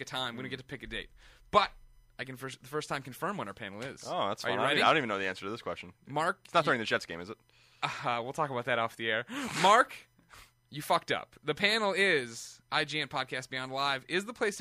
a time. We don't get to pick a date. But I can first the first time confirm when our panel is. Oh, that's Are I, don't even know the answer to this question. Mark, it's not during the Jets game, is it? Uh, we'll talk about that off the air. Mark, you fucked up. The panel is IGN Podcast Beyond Live. Is the PlayStation